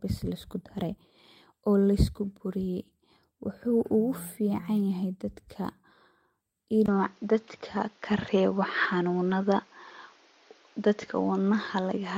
bees laiskudaray oo laiskuburiyey, wuxu ufican yahay inu dadka karewo xanunada dadka wadnnaha lagahayo